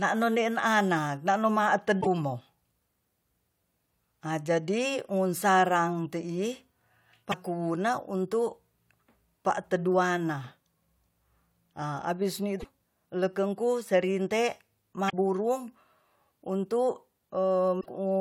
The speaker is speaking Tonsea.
Na nonden ana na nomaa tedumo a jadi ungsarang tei pakuuna untu pateduana a abis nitu lekengku serinte burung untu u